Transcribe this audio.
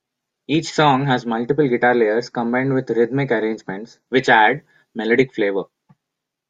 Each song has multiple guitar layers combined with rhythmic arrangements, which add "melodic flavor".